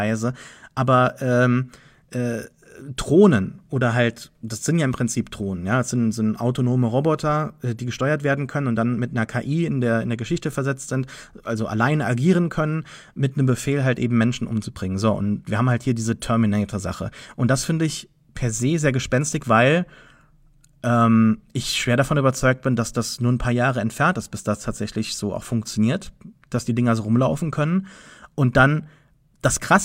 aber ähm, äh, Drohnen oder halt, das sind ja im Prinzip Drohnen, ja, das sind, sind autonome Roboter, äh, die gesteuert werden können und dann mit einer KI in der, in der Geschichte versetzt sind, also alleine agieren können, mit einem Befehl halt eben Menschen umzubringen. So, und wir haben halt hier diese Terminator-Sache. Und das finde ich per se sehr gespenstig, weil ähm, ich schwer davon überzeugt bin, dass das nur ein paar Jahre entfernt ist, bis das tatsächlich so auch funktioniert, dass die Dinger so rumlaufen können. Und dann das Krasse